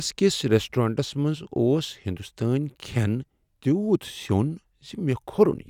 کس ریسٹورینٹس منٛز اوس ہنٛدستٲنۍ کھین تیوت سیوٚن ز مےٚ کھوٚرن